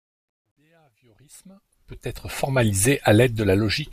du béhaviorisme peut être formalisée à l'aide de la logique